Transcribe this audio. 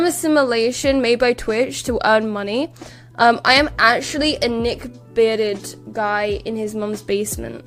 a simulation made by Twitch to earn money. Um, I am actually a Nick bearded guy in his mum's basement.